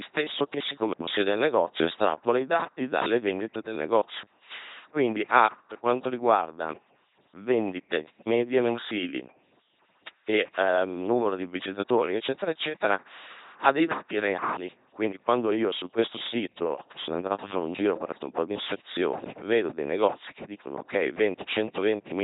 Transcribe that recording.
stesso che siccome possiede il negozio estrapola i dati dalle vendite del negozio. Quindi ha ah, per quanto riguarda vendite medie mensili e ehm, numero di visitatori, eccetera, eccetera, ha dei dati reali. Quindi quando io su questo sito, che sono andato a fare un giro, ho guardato un po' di inserzioni, vedo dei negozi che dicono ok, vendo 120.000